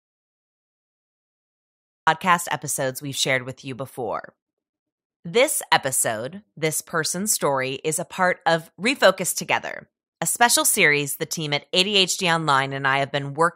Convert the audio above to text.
podcast episodes we've shared with you before. This episode, this person's story, is a part of Refocus Together, a special series the team at ADHD Online and I have been working